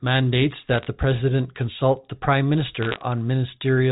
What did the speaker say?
mandates that the president consult the prime minister on ministerial